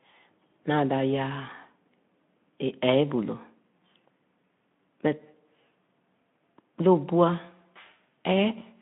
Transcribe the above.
naa dāp yaa é eebu lō. But lō bu ā ee,